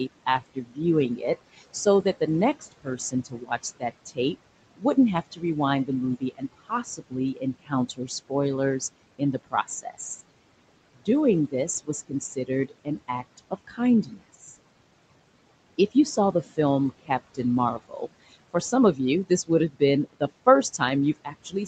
after viewing it so that the next person to watch that tape wouldn't have to rewind the movie and possibly encounter spoilers in the process. Doing this was considered an act of kindness. If you saw the film Captain Marvel, for some of you, this would have been the first time you've actually